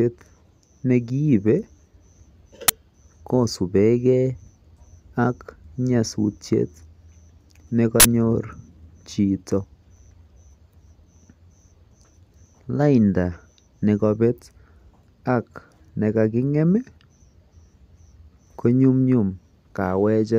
nekiibe kosubikei ak nyasutiet nekanyor chito. Lainda nekabet ak nekakeng'em konyumnyum kawejet